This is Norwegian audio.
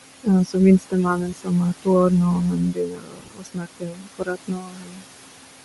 Så minstemannen, som er to år nå, han begynner å å snakke akkurat nå, han